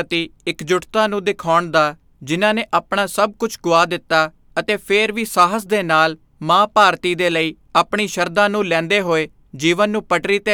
ਪ੍ਰਤੀ ਇਕਜੁੱਟਤਾ ਨੂੰ ਦਿਖਾਉਣ ਦਾ ਜਿਨ੍ਹਾਂ ਨੇ ਆਪਣਾ ਸਭ ਕੁਝ ਗੁਆ ਦਿੱਤਾ ਅਤੇ ਫਿਰ ਵੀ ਸਾਹਸ ਦੇ ਨਾਲ ਮਾਂ ਭਾਰਤੀ ਦੇ ਲਈ ਆਪਣੀ ਸ਼ਰਧਾ ਨੂੰ ਲੈਂਦੇ ਹੋਏ ਜੀਵਨ ਨੂੰ ਪਟਰੀ ਤੇ